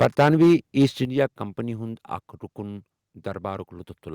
برطانوی East India Company ہُند اكھ رُکُن دربارُك لطُف